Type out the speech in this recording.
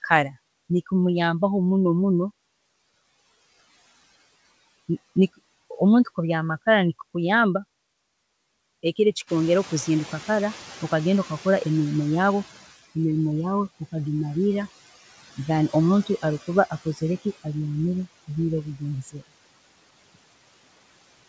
kara nikimuyambaho, omuntu kubyaama kara nikikuyamba ekiro ekikwongeraho kuzinduka kara okagenda okakora emirimo yaawe, emirimo yaawe okagimariirra nkoku omuntu aba akozire plan yokukorramu emirimo ye